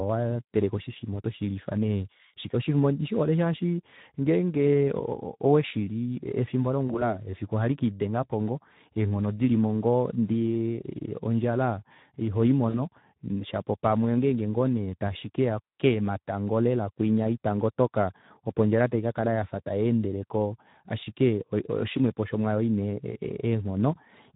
wateleke oshifima otoshilifa shike oshifima ondishihole shaashi ngenge oweshili efiku efimbo longula efiku ohalikiidengapo ngoo eenghono dilimo ngoo ndee nodjala ihoimono shapo ongenge ngoo neepamwe tashikeya keematango kwinya oitango toka opo ondjala taikakala yafa tayeendeleko ashike oshimwepo shomwaayo ina eenghono